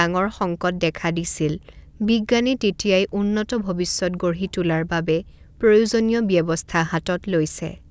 ডাঙৰ সংকট দেখা দিছিল বিজ্ঞানে তেতিয়াই উন্নত ভৱিষ্যৎ গঢ়ি তোলাৰ বাবে প্ৰয়োজনীয় ব্যৱস্থা হাতত লৈছে।